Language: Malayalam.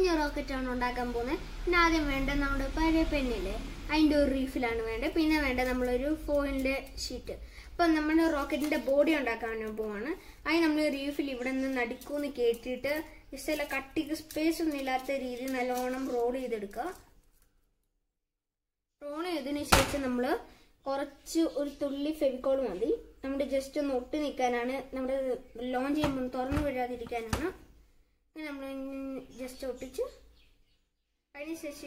റോക്കറ്റാണ് ഉണ്ടാക്കാൻ പോകുന്നത് പിന്നെ ആദ്യം വേണ്ട നമ്മുടെ പഴയ പെണ്ണില്ലേ അതിൻ്റെ ഒരു റീഫിലാണ് വേണ്ടത് പിന്നെ വേണ്ട നമ്മളൊരു ഫോണിൻ്റെ ഷീറ്റ് അപ്പം നമ്മൾ റോക്കറ്റിൻ്റെ ബോഡി ഉണ്ടാക്കാൻ പോവാണ് അതിന് നമ്മൾ റീഫിൽ ഇവിടെ നിന്ന് നടുക്കൂന്ന് കയറ്റിയിട്ട് ചില കട്ടിക്ക് സ്പേസ് ഒന്നും ഇല്ലാത്ത രീതിയിൽ നല്ലോണം റോൾ ചെയ്തെടുക്കുക റോൾ ചെയ്തതിന് ശേഷം നമ്മൾ കുറച്ച് ഒരു തുള്ളി ഫെവിക്കോൾ മതി നമ്മുടെ ജസ്റ്റ് ഒന്ന് ഒട്ടി നിൽക്കാനാണ് നമ്മുടെ ലോഞ്ച് ചെയ്യുമ്പോൾ തുറന്നു വിഴാതിരിക്കാനാണ് നമ്മൾ ജസ്റ്റ് ഒട്ടിച്ച് ശേഷം